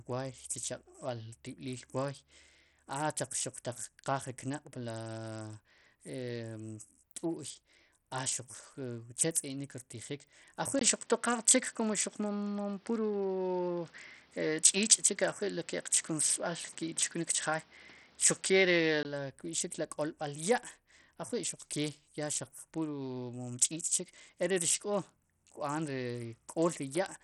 wooy, chu chaq'sb'al tib'lil wooy, a xtaq xaq kqaaj ri knaq' pli a t'u'y a xuq chetz'inik rtijik ajwi' xuq toqaarchik mom puro ch'ich' chik ajwi' chkunsb'al ki' chuknik chjaay xuke ri la kb'ixik ri rk'olb'al ya' ajwi' xuq kee xaq pur mon ch'ich' chik e re ri xk'o kk'ool ree ri ya'.